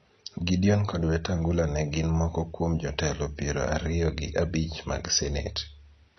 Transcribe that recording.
Gideon kod Wetangula ne gin moko kuom jotelo piero ariyo gi abich mag senet